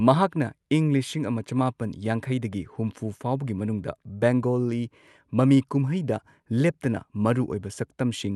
ꯃꯍꯥꯛꯅ ꯏꯪ ꯂꯤꯁꯤꯡ ꯑꯃ ꯆꯃꯥꯄꯟ ꯌꯥꯡꯈꯩꯗꯒꯤ ꯍꯨꯝꯐꯨ ꯐꯥꯎꯕꯒꯤ ꯃꯅꯨꯡꯗ ꯕꯦꯡꯒꯣꯂꯤ ꯃꯃꯤꯀꯨꯝꯍꯩꯗ ꯂꯦꯞꯇꯅ ꯃꯔꯨꯑꯣꯢꯕ ꯁꯛꯇꯝꯁꯤꯡ